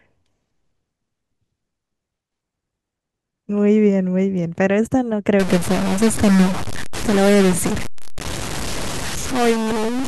muy bien, muy bien. Pero esta no creo que puedas, esta no. Te la voy a decir. Ay, no.